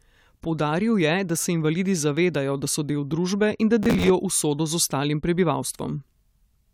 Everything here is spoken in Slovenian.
Poudaril je, da se invalidi zavedajo, da so del družbe in da delijo usodo z ostalim prebivalstvom.